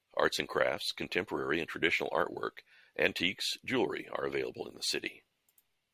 Art and crafts, contemporary and traditional artwork, antiques, jewellery are available in the city.